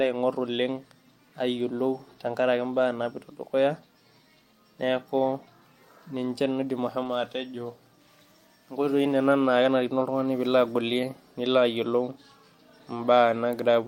aing'or oleng tenkaraki mbaaa, naapoito dukuya neeku, ninche nanu aidim ashomo atejo nkoitoi, Nena naa kenarikino oltungani pee llo agolie nilo ayiolou mbaa naagira apuo